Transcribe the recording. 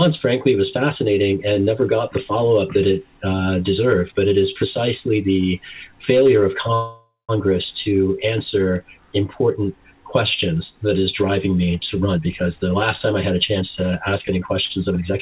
frankly, was fascinating and never got the follow up that it uh, deserved. But it is precisely the failure of Congress to answer important questions that is driving me to run because the last time I had a chance to ask any questions of an executive